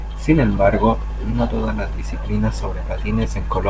Sin embargo, no todas las disciplinas sobre patines en